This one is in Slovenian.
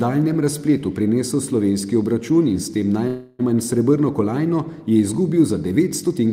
nadaljnjem razpletu prinesel slovenski obračun in s tem najmanj srebrno kolajno, je izgubil za devet stotink